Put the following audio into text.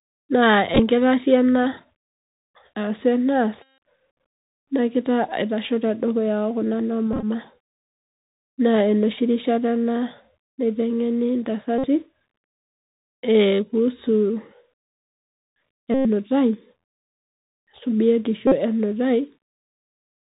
naa enkitarri ena asu e nurse, nakita aitasho tedukuya okuna nomama. Naa enoshi rishata ena naiteng'eni intasati, kuhusu enutai, asu biotisho enutai,